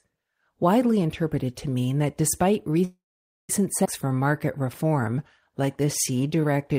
Widely interpreted to mean that despite recent setbacks for market reform, like the xi directed